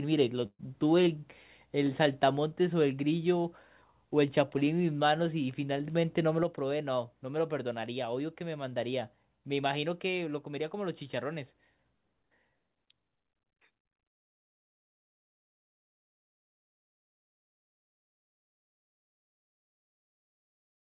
mire, lo, tuve el, el saltamontes o el grillo o el chapulín en mis manos y finalmente no me lo probé, no, no me lo perdonaría, obvio que me mandaría. Me imagino que lo comería como los chicharrones.